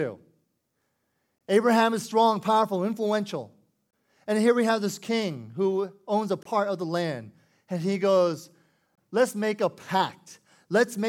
two. Abraham is strong, powerful, influential. And here we have this king who owns a part of the land. And he goes, Let's make a pact. Let's make